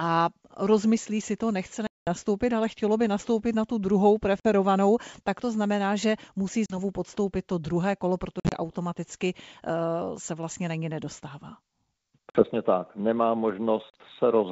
a rozmyslí si to, nechce na nastoupit, ale chtělo by nastoupit na tu druhou preferovanou, tak to znamená, že musí znovu podstoupit to druhé kolo, protože automaticky eh, se vlastně na ní nedostává. Přesně tak. Nemá možnost se